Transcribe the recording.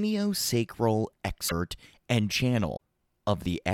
Craniosacral expert and channel of the